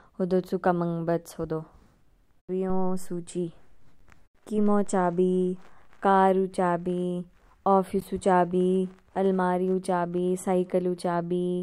हूदू चू कामंग बच हूदू। हयो सूची, किमो चाबी, कारू चाबी, ओफीसू चाबी, अलमारीयू चाबी, साइकिलयू चाबी,